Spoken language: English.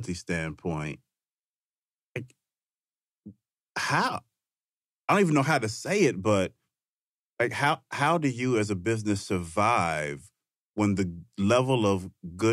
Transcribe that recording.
standpoint, how I don't even know how to say it, but like how how do you as a business survive when the level of